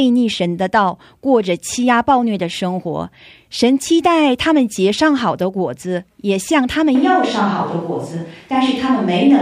逆神的道，过着欺压、暴虐的生活。神期待他们结上好的果子，也向他们要上好的果子，但是他们没能